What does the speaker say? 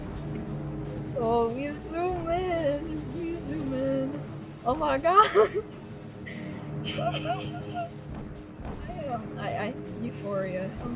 oh, we zoom in. We zoom in. Oh my god. I am. I, I. Euphoria. Oh